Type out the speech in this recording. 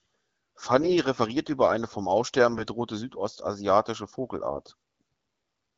Fanny referiert über eine vom Aussterben bedrohte südostasiatische Vogelart.